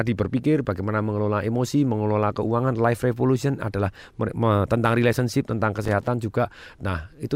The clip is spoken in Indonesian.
tadi berpikir, bagaimana mengelola emosi, mengelola keuangan, life revolution adalah tentang relationship, tentang kesehatan juga. Nah, itu